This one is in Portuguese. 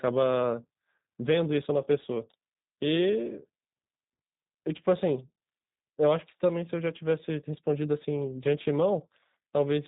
acaba vendo isso na pessoa. E eu, tipo assim, eu acho que também se eu já tivesse respondido assim de antemão, talvez